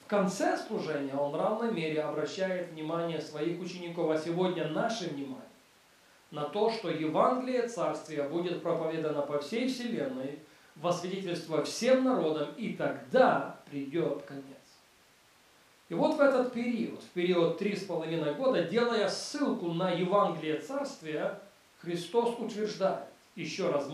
В конце служения он в равной мере обращает внимание своих учеников, а сегодня наше внимание на то, что Евангелие Царствия будет проповедано по всей вселенной во свидетельство всем народам, и тогда придет конец. И вот в этот период, в период три с половиной года, делая ссылку на Евангелие Царствия, Христос утверждает, еще раз